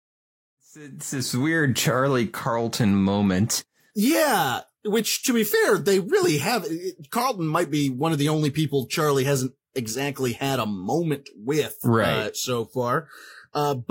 And now it's, it's this weird Charlie Carlton moment. Yeah. Which, to be fair, they really have. Carlton might be one of the only people Charlie hasn't exactly had a moment with uh, right. Uh, so far. Uh, but